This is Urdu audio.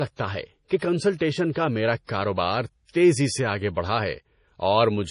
لگتا ہے کہ کنسلٹیشن کا میرا کاروبار تیزی سے آگے بڑھا ہے اور